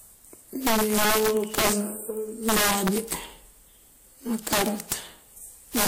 Míimee mëëñaw këënkësan: mëëláaj, káankarot ná